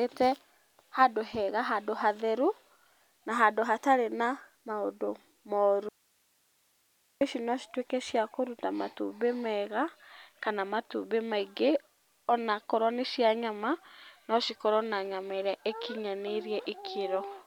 handũ hega, handũ hatheru na handũ hatarĩ na maũndũ moru. ici no citwĩke cia kũruta matumbĩ mega kana matumbĩ maingĩ ona akorwo nĩ cia nyama no cikorwo na nyama ĩrĩa ĩkinyanĩirie ikĩro.